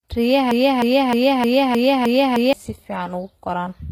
Riyaha si fiican u koraan.